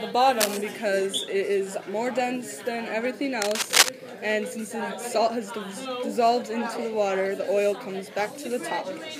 the bottom because it is more dense than everything else, and since the salt has dissolved into the water, the oil comes back to the top.